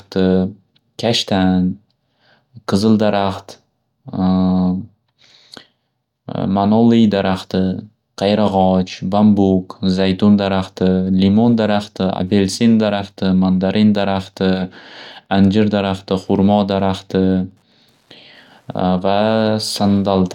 kashtan, qizil daraxt, manolli darxti, qayrag'och, bambuq, zaytun daraxti, limon daraxti, apelsin daraxti, mandarin daraxti, anjir daraxti, xurmo daraxti va sandal